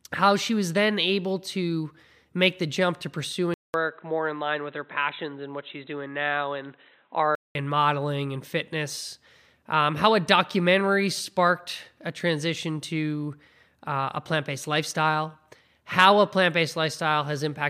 How she was then able to make the jump to pursuing work more in line with her passions and what she's doing now and art and modeling and fitness. Um, how a documentary sparked a transition to uh, a plant based lifestyle. How a plant based lifestyle has impacted